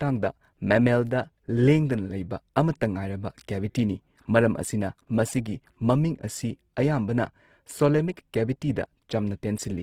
ꯃꯇꯥꯡꯗ ꯃꯦꯃꯦꯜꯗ ꯂꯦꯡꯗꯅ ꯂꯩꯕ ꯑꯃꯠꯇ ꯉꯥꯏꯔꯕ ꯀꯦꯚꯤꯇꯤꯅꯤ, ꯃꯔꯝ ꯑꯁꯤꯅ ꯃꯁꯤꯒꯤ ꯃꯃꯤꯡ ꯑꯁꯤ ꯑꯌꯥꯝꯕꯅ ꯁꯨꯂꯣꯃꯤꯛ ꯀꯦꯚꯤꯇꯤꯗ ꯆꯝꯅ ꯇꯦꯟꯁꯤꯜꯂꯤ